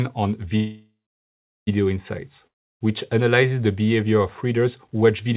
on Video Insights, which analyzes the behavior of readers who watch